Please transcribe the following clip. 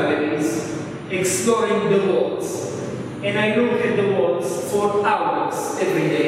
galleries, exploring the walls and I look at the walls for hours every